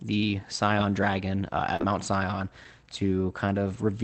the Scion Dragon uh, at Mount Scion to kind of reveal